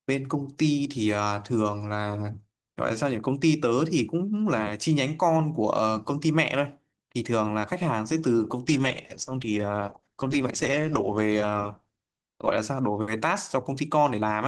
bên công ty thì à, thường là gọi là sao nhỉ công ty tớ thì cũng là chi nhánh con của ờ, công ty mẹ thôi thì thường là khách hàng sẽ từ công ty mẹ xong thì ờ, công ty mẹ sẽ đổ về ờ, gọi là sao đối với task cho công ty con để làm